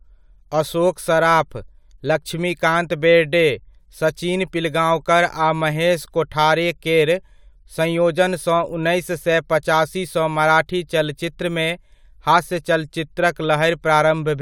अशोक सराफ, लक्ष्मीकान्त बेर्डे, सचिन पिलगाँवकर आ महेश कोठारेकेर संयोजनसँ उन्नैस सए पचासी सँ मराठी चलचित्रमे हास्य चलचित्रक लहरि प्रारम्भ